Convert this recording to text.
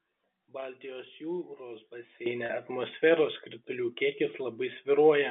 Baltijos jūros baseine atmosferos kritulių kiekis labai svyruoja.